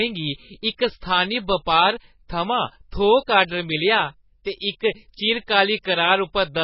गी इक स्थानी बपार थमां थोक आर्डर मिलेआ ते इक चिरकाली करार उप्पर